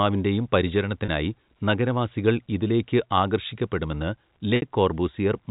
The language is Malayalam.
ആത്മാവിൻ്റെയും പരിചരണത്തിനായി' നഗരവാസികൾ ഇതിലേക്ക് ആകർഷിക്കപ്പെടുമെന്ന് ലെ കോർബൂസിയർ